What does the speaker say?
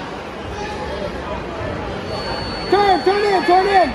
Turn, turn in, turn in.